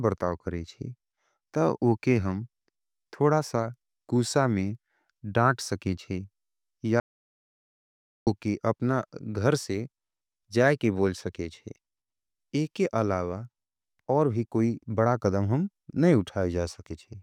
बरताव करे जे, तो ओके हम थोड़ा सा कूसा में डाट सके जे, या ओके अपना घर से जाय के बोल सके जे। एके अलावा और भी कोई बड़ा कदम हम नहीं उठाय जा सके जे।